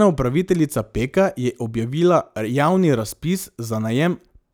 upraviteljica Peka je objavila javni razpis za najem